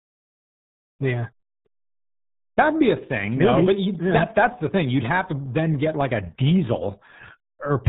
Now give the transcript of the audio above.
Yeah. That'd be a thing, Maybe. Though, but you, yeah. that that's the thing. You'd have to then get like a diesel or